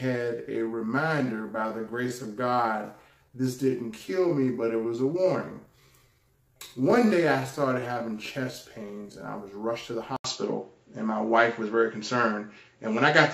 had a reminder by the grace of God. This didn't kill me, but it was a warning. One day I started having chest pains and I was rushed to the hospital and my wife was very concerned. And when I got to the hospital, basically the diagnosis